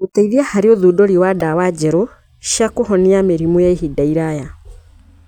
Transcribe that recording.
Gũteithia harĩ ũthundũri wa ndawa njerũ cia kũhonia mĩrimũ yaa ihinda iraya.